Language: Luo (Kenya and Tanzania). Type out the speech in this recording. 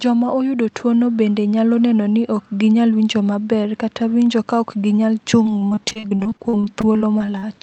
"Joma oyudo tuwono bende nyalo neno ni ok ginyal winjo maber kata winjo ka ok ginyal chung’ motegno kuom thuolo malach."